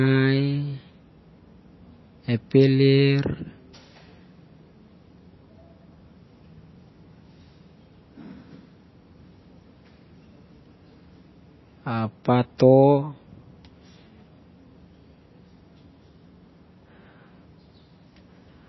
langai, ep peleir, a pato,